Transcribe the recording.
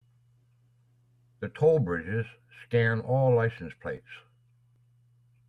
The toll bridges scan all license plates.